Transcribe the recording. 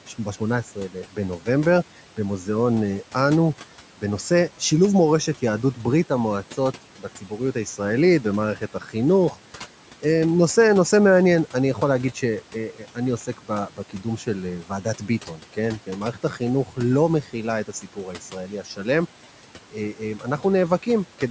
ב-18 בנובמבר, במוזיאון אה, אנו, בנושא שילוב מורשת יהדות ברית המועצות בציבוריות הישראלית, במערכת החינוך. אה, נושא, נושא מעניין, אני יכול להגיד שאני אה, אה עוסק בקידום של אה, ועדת ביטון, כן? שמערכת החינוך לא מכילה את הסיפור הישראלי השלם. אה, אה, אנחנו נאבקים כדי